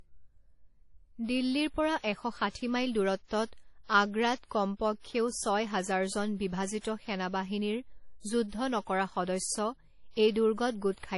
দিল্লীৰ পৰা এশ ষাঠি মাইল দূৰত্বত আগ্ৰাত কমপক্ষেও ছয় হাজাৰজন বিভাজিত সেনা বাহিনীৰ যুদ্ধ নকৰা সদস্য এই দূৰ্গত গোট